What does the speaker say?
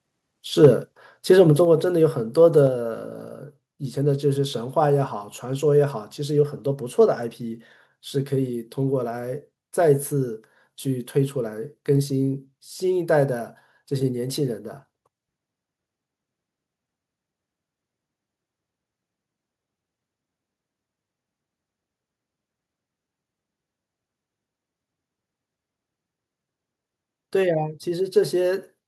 是，其实我们中国真的有很多的以前的这些神话也好，传说也好，其实有很多不错的 IP 是可以通过来再次去推出来更新新一代的这些年轻人的。对呀，其实这些